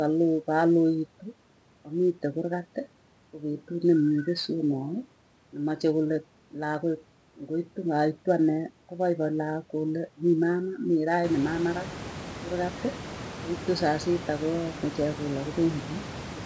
akaloitu. Amite kurgati kopetu nemie pesyonoe nemache kole lakook ngoitu ngaituu anee kopaipai laak kole mii mama mii raini mama ra kurgati, koitu saa sita koame chekula kopendii